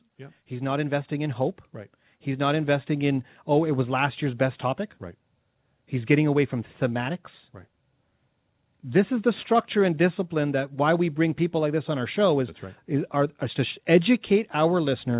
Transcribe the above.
Yeah. He's not investing in hope. Right. He's not investing in oh, it was last year's best topic. Right. He's getting away from thematics. Right this is the structure and discipline that why we bring people like this on our show is, right. is, are, is to educate our listeners